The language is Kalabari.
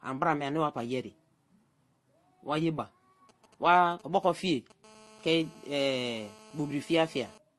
ai bra me ani wa pa ye-e, wa ye ba, wa oboko fie ke bobiri fie-fie